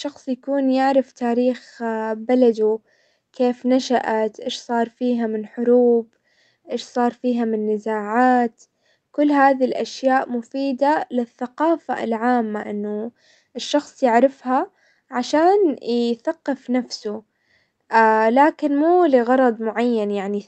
يكون يعرف تاريخ بلده، كيف نشأت؟ ايش صار فيها من حروب؟ ايش صار فيها من نزاعات؟ كل هذي الاشياء مفيدة للثقافة عامة انه الشخص يعرفها عشان يثقف نفسه، لكن مو لغرض معين يعني